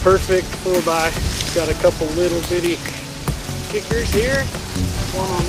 perfect Pull by. Got a couple little bitty kickers here, one on